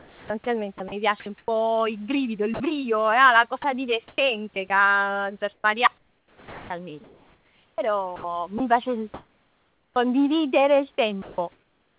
sostanzialmente mi piace un pò il brivido, il brio. La cosa divertente, che aggia sbarià sostanzialmente. Però mi piace condividere il tempo.